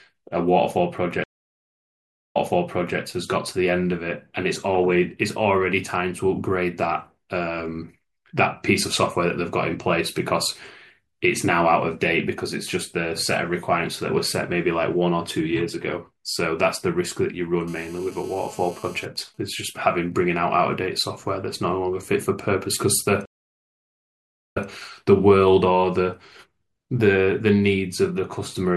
a waterfall project has got to the end of it and it's always it's already time to upgrade that um that piece of software that they've got in place because it's now out of date because it's just the set of requirements that were set maybe like one or two years ago. So that's the risk that you run mainly with a waterfall project. It's just having bringing out out of date software that's no longer fit for purpose because the the world or the the the needs of the customer